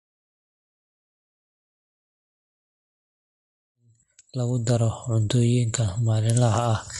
waxaana si weyn loogu taliyaa in lagu daro cuntooyinka maalinlaha ah.